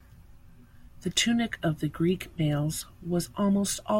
The tunic of the Greek males was almost